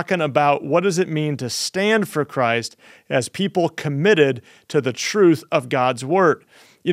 about what does it mean to stand for Christ as people committed to the truth of God's word you